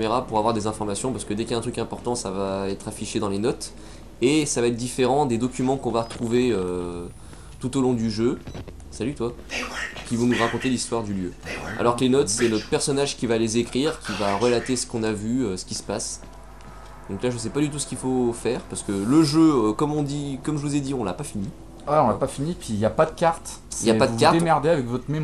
caméra pour avoir des informations, parce que dès qu'il y a un truc important, ça va être affiché dans les notes. Et ça va être différent des documents qu'on va retrouver euh, tout au long du jeu. Salut toi Qui vont nous raconter l'histoire du lieu. Alors que les notes, c'est notre personnage qui va les écrire, qui va relater ce qu'on a vu, euh, ce qui se passe. Donc là, je sais pas du tout ce qu'il faut faire, parce que le jeu, euh, comme on dit, comme je vous ai dit, on l'a pas fini. Ouais, ah, on l'a pas fini, puis il n'y a pas de carte. Il n'y a pas de carte. Vous démerdez avec votre